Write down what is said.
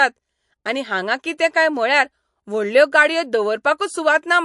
आनी हांगां कितें काय म्हळ्यार व्हडल्यो गाडयो दवरपाकूच सुवात ना